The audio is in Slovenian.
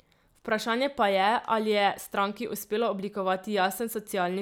Vprašanje pa je, ali je stranki uspelo oblikovati jasen socialni